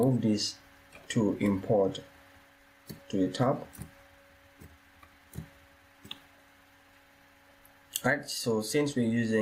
move this to import to the top Alright, so since we're using